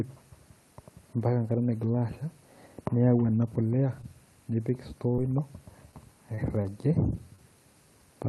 impaka enkata naigilu asha, niyau ana polea nipik sutoo ino peaku